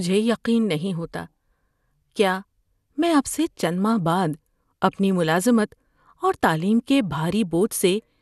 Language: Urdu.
مجھے یقین نہیں ہوتا کیا میں اب سے چند ماہ بعد اپنی ملازمت اور تعلیم کے بھاری بوجھ سے